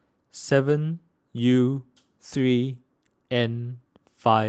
seven U three N five